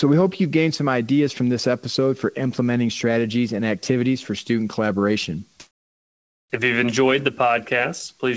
So, we hope you've gained some ideas from this episode for implementing strategies and activities for student collaboration. If you've enjoyed the podcast, please